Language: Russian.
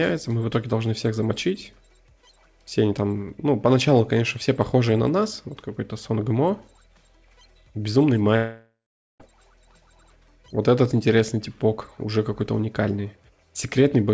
меняются, мы в итоге должны всех замочить. Все они там, ну, поначалу, конечно, все похожие на нас, вот какой-то Сон ГМО, Безумный Майк, Вот этот интересный типок, уже какой-то уникальный. Секретный